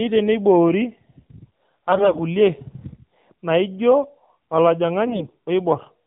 teneiboori ata kulie naaijio olojung'ani oiborr.